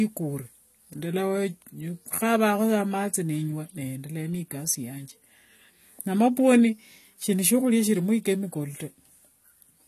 Ndola we khukhavanga sa mathi nenyua neyendelea na ikasi yanje. Amapwoni sinishiakhulia shilimo ichemical ta.